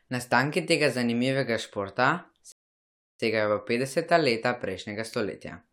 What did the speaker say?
Nastanki tega zanimivega športa segajo v petdeseta leta prejšnjega stoletja.